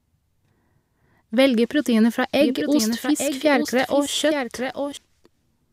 Velg proteiner fra egg, ost, fisk, fjærkre og kjøtt.